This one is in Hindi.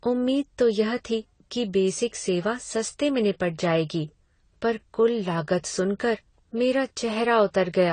उम्मीद तो यह थी कि बेसिक सेवा सस्ते में निपट जाएगी पर कुल लागत सुनकर मेरा चेहरा उतर गया।